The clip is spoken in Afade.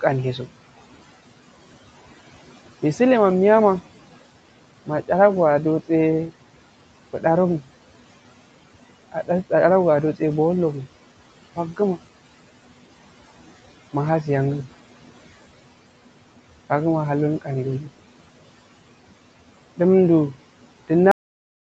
agnihego misiluma miyama machalogo malutso fudarogun achalago adotse bonlogun faguma mahasiyangu faguma halnonqani dujik dumddu duunnu